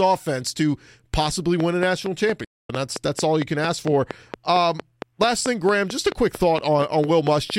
offense to possibly win a national championship, and that's that's all you can ask for. Um, last thing, Graham, just a quick thought on, on Will Muschamp